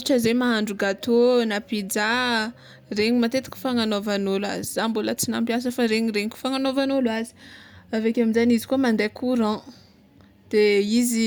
ze mahandro gatô na pizza regny matetika fagnanaovan'olo azy, zah mbola tsy nampiasa fa regny regniko fagnanaovan'olo azy aveke amizay izy koa mande courant de izy